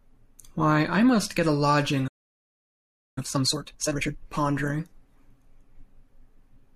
"Why, I must get a lodging of some sort," said Richard, pondering.